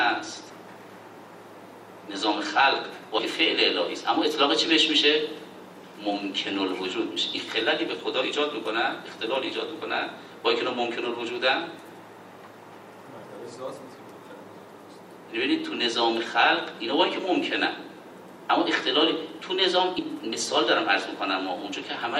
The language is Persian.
است نظام خلق با اینکه فعل الهی است اما اطلاق چی بهش میشه ممکن الوجود میشه این خللی به خدا ایجاد میکنه اختلال ایجاد میکنه با اینکه ممکن الوجودن ببینید تو نظام خلق اینا وای که ممکنه اما اختلال تو نظام این مثال دارم عرض میکنم ما اونجا که همش